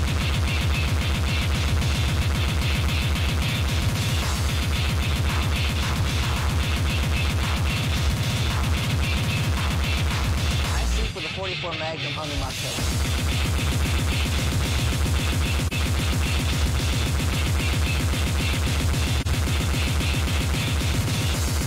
bag of honey myself.